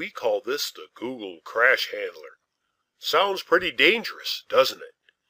We call this the Google Crash Handler. Sounds pretty dangerous, doesn't it?